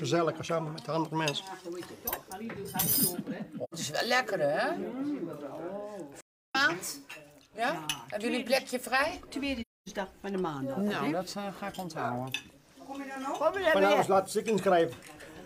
Gezellig samen met andere mensen. Oh, het is wel lekker hè? maand? Ja? Hebben jullie een plekje vrij? Tweede dinsdag van de maand. Nou, dat eh, ga ik onthouden. Kom je dan ook? Kom je dan Vanavond laat ik inschrijven.